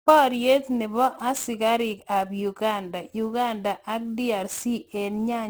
Boryeet nepo asikariik ap. Uganda ak DRC eng